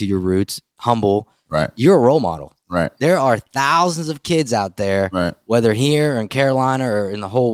your roots humble right you're a role model right there are thousands of kids out there right. whether here in carolina or in the whole